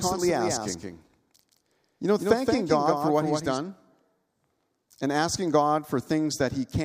constantly asking. You know, thanking God for what he's done and asking God for things that he